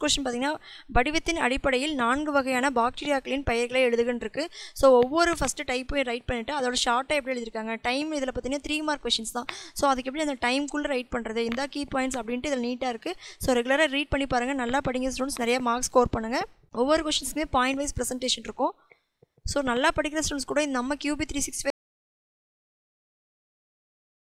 question பார்த்தீங்கன்னா வடிவத்தின் அடிப்படையில் நான்கு வகையான பாக்டீரியாக்களின் பெயர்களை எழுதுகின்றிருக்கு ஸோ ஒவ்வொரு ஃபஸ்ட்டு டைப்பையும் ரைட் பண்ணிவிட்டு அதோட ஷார்ட்டாக எப்படி எழுதியிருக்காங்க டைம் இதில் பார்த்தீங்கன்னா த்ரீ மார்க் கொஷின்ஸ் தான் ஸோ அதுக்கு எப்படி அந்த டைம்குள்ளே ரைட் பண்ணுறது இந்த கீ பாயிண்ட்ஸ் அப்படின்ட்டு இதில் நீட்டாக இருக்குது ஸோ ரெகுலராக ரீட் பண்ணி பாருங்கள் நல்லா படிங்க ஸ்டூடெண்ட்ஸ் நிறைய மார்க்ஸ் ஸ்கோர் பண்ணுங்கள் ஒவ்வொரு கொஷின்ஸுக்குமே பாயிண்ட் வைஸ் ப்ரெசன்டேஷன் இருக்கும் ஸோ நல்லா படிக்கிற ஸ்டூடெண்ட்ஸ் கூட இந்த நம்ம கியூபி த்ரீ சிக்ஸ் ஃபைவ்